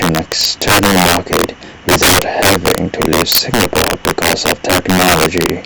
an external market without having to leave Singapore because of technology